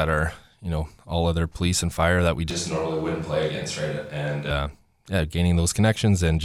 that are you know all other police and fire that we just normally wouldn't play against, right? And uh, yeah, gaining those connections and